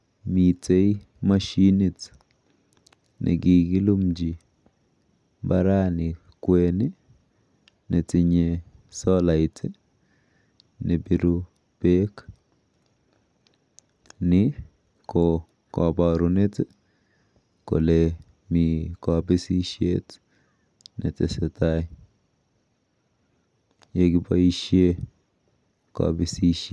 Mitei mashinit nekikilumchi mbarani kwen netinye solait nepiru beek. Ni ko kabarunet kole mi kabisihet netesetai. Yekiboishe kabisishet